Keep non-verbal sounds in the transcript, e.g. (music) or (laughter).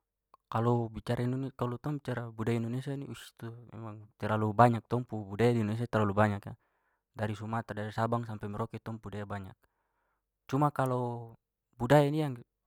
kalo bicara (unintelligible) kalau tong bicara budaya indonesia ini wiss tu memang terlalu banyak. Tong pu budaya di indonesia terlalu banyak ya. Dari sumatera dari sabang sampai merauke tong budaya banyak. Cuma kalau budaya ini yang